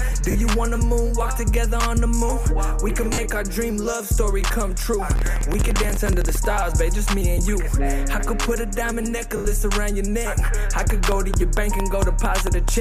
Do you wanna moonwalk together on the moon? We can make our dream love story come true. We could dance under the stars, babe, just me and you. I could put a diamond necklace necklace around your neck. I could go to your bank and go deposit a